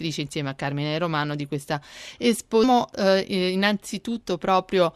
insieme a Carmine Romano di questa esposizione. uh, innanzitutto proprio